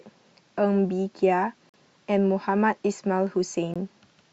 Ng Bee Kia and Mohamed Ismail Hussain